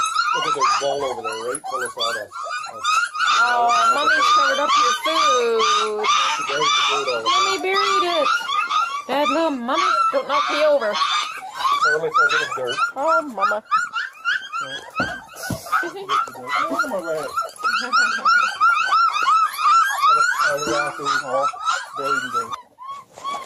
Look at this bowl over there, right? Oh, Mommy's covered up your food. Dad, little mama, don't knock me over. Oh, mama.